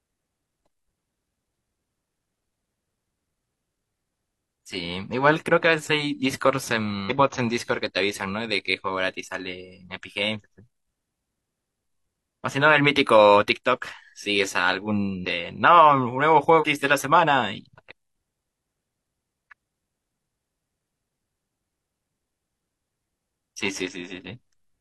Sí, igual creo que a veces hay Discords en... bots en Discord que te avisan, ¿no? De qué juego gratis sale en Epic Games. O si no, el mítico TikTok, sigues a algún dice, no, un nuevo juego gratis de la semana. y- Sí, sí, sí, sí, sí.